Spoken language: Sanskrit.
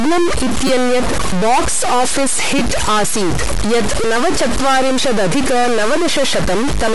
इ्त्यन्यत् बाक्स् आफिस् हिट् आसीत् यत् नवचत्वारिंशदधिक नवदशशतं तमे